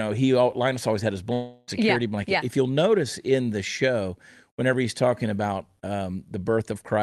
know he Linus always had his blanket, security yeah, blanket. Yeah. If you'll notice in the show, whenever he's talking about um, the birth of